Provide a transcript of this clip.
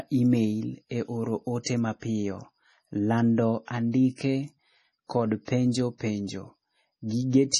email e oro oto mapiyo. Lando andike kod penjo penjo. Gige